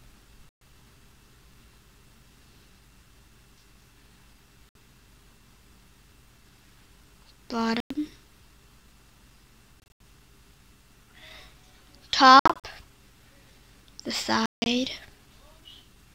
Bottom. top, the side,